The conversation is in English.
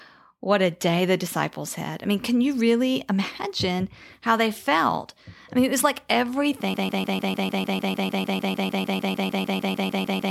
What a day the disciples had. I mean, can you really imagine how they felt? I mean, it was like everything understood